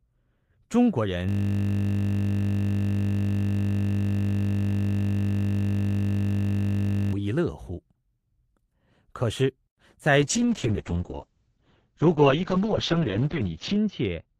中国人不亦乐乎？”可是，在今天的中国，如果一个陌生人对你亲切，